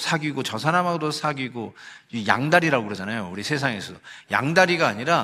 사귀고 저 사람하고도 사귀고 양다리라고 그러잖아요. 우리 세상에서도 양다리가 아니라